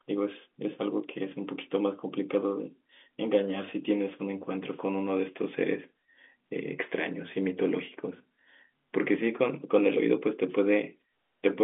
Digo, es, es algo que es un poquito más complicado de engañar si tienes un encuentro con uno de estos seres eh, extraños y mitológicos. Porque sí, con, con el oído pues te puede, te puede